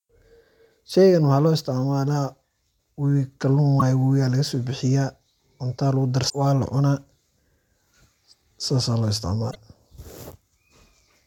Sheygan waxaa loisticmalaa, kalun wayee wowiga aya lagasobixiyaa, cunta lagu darsadaa waa lacuna sas aya loisticmala.